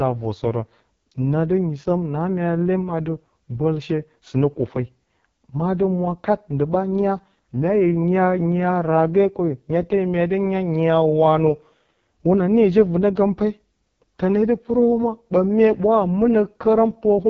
də a vər sərən na dɨ nyi səm na mya leyəm a dɨ bəlshe sɨ nə kufe ma dɨ mo kat dɨ ɓa nya mya yə nya-nya rage koyə nyate mya dɨ nya nya wanə hwana nii ji-vinəgəm pe tənə di pɨrə humwa ɓə mye ɓwaa mɨnə kərəm pɨ rə